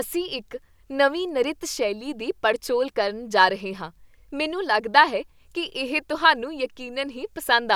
ਅਸੀਂ ਇੱਕ ਨਵੀਂ ਨਰਿਤ ਸ਼ੈਲੀ ਦੀ ਪੜਚੋਲ ਕਰਨ ਜਾ ਰਹੇ ਹਾਂ, ਮੈਨੂੰ ਲੱਗਦਾ ਹੈ ਕੀ ਇਹ ਤੁਹਾਨੂੰ ਯਕੀਨਨ ਹੀ ਪਸੰਦ